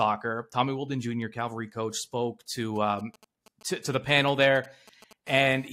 Soccer, Tommy Wheeldon Jr., Calgary coach, spoke to, um, to to the panel there, and